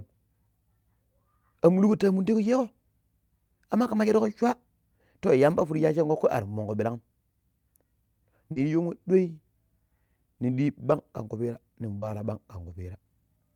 amamulko ta mun deƙo sheƙo ama ƙam shaɗuƙo swa to yamba fudi sha ashan koko armonƙo ɓirang'um niyiji wemmo ɗwei nin ɓiyi ɓang ƙan kupiira ning bwara ɓang ka̱an ƙupiira